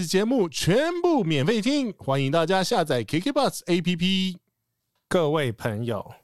节目全部免费听，欢迎大家下载 KKBus APP。各位朋友，